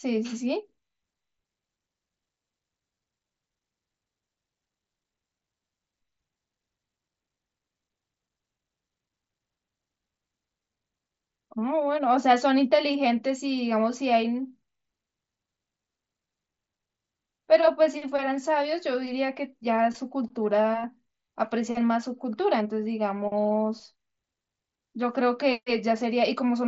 Sí, sí, sí. Ah, bueno, o sea, son inteligentes y digamos si hay, pero pues si fueran sabios, yo diría que ya su cultura, aprecian más su cultura, entonces digamos, yo creo que ya sería, y como son